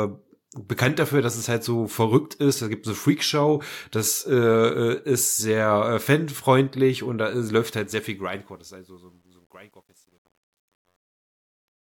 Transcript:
äh, bekannt dafür, dass es halt so verrückt ist. Da gibt es eine Freakshow, das äh, ist sehr äh, fanfreundlich und da läuft halt sehr viel Grindcore. Das ist also so, so ein Grindcore-Festival, kann man fast schon sagen. Und äh,